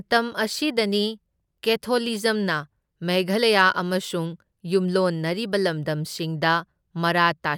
ꯃꯇꯝ ꯑꯁꯤꯗꯅꯤ ꯀꯦꯊꯣꯂꯤꯖꯝꯅ ꯃꯦꯘꯂꯌꯥ ꯑꯃꯁꯨꯡ ꯌꯨꯝꯂꯣꯟꯅꯔꯤꯕ ꯂꯝꯗꯝꯁꯤꯡꯗ ꯃꯔꯥ